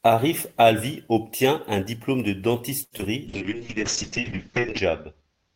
Arif Alvi obtient un diplôme de dentisterie de l'Université du Pendjab.